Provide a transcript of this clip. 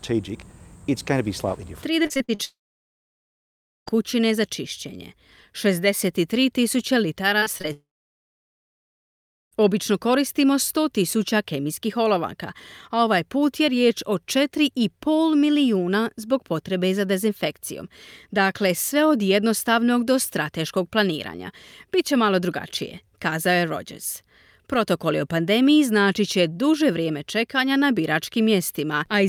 strategic. it's be slightly 34 tekućine za čišćenje, 63 litara sredstva Obično koristimo 100 tisuća kemijskih olovaka, a ovaj put je riječ o 4,5 milijuna zbog potrebe za dezinfekcijom. Dakle, sve od jednostavnog do strateškog planiranja. Biće malo drugačije, kazao je Rogers. Protokoli o pandemiji znači će duže vrijeme čekanja na biračkim mjestima, a iz